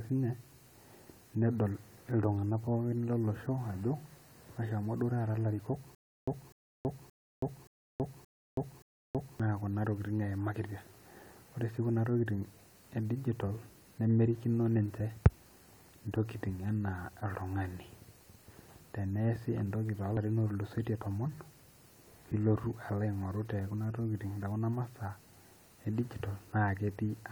sininye nedol ltunganak pookin lolosho eshomo duo ltunganak na entoki naje eimakitia ore si kuna tokitin nemerikino ninche ntokitin ana oltungani teneasa entoki tolarin tomon niloth ainguraa tokuna masaa na ketiu